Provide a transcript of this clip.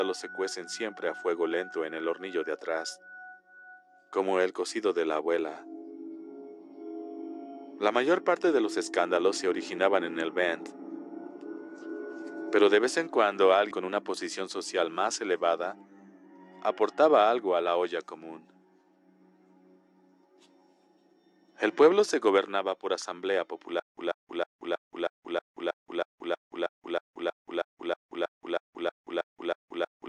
se cuecen siempre a fuego lento en el hornillo de atrás, como el cocido de la abuela. La mayor parte de los escándalos se originaban en el vent, pero de vez en cuando alguien con una posición social más elevada aportaba algo a la olla común. El pueblo se gobernaba por asamblea popular,